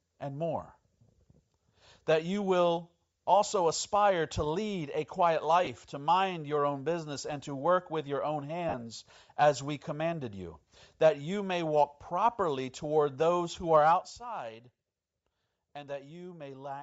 and more, that you will also aspire to lead a quiet life, to mind your own business, and to work with your own hands as we commanded you, that you may walk properly toward those who are outside, and that you may lack